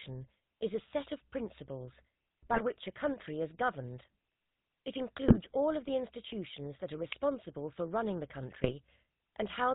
is a set of principles by which a country is governed. It includes all of the institutions that are responsible for running the country and how